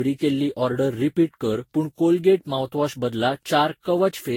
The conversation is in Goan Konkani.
केल्ली ऑर्डर रिपीट कर पूण कोलगेट माउथवॉश बदला चार कवच